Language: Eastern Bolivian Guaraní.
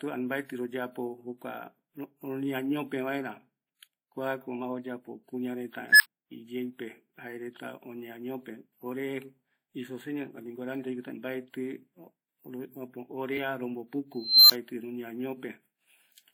mbaetɨ royapo jokua roñeañope vaera, kuako mas oyapo kuñareta iyeɨpe, jaereta oñeañope, ore isoseño reta mbaetɨ orea rombopuku, mbaetɨ roñeañope,